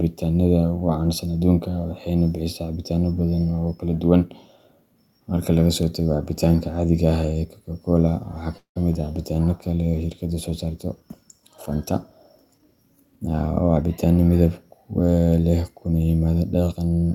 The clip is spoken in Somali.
cabitaannada ugu caansan adduunka, waxayna bixisaa cabitaanno badan oo kala duwan marka laga soo tago cabitaanka caadiga ah ee Coca-Cola. Waxaa ka mid ah cabitaannada kale ee shirkaddu soo saarto Fanta, oo ah cabitaan midab leh kuna yimaada